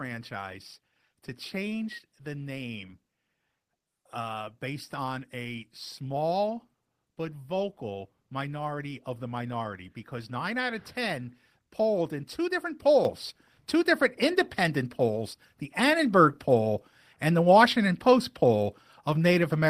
franchise to change the name uh, based on a small but vocal minority of the minority because nine out of ten polled in two different polls, two different independent polls, the Annenberg poll and the Washington Post poll of Native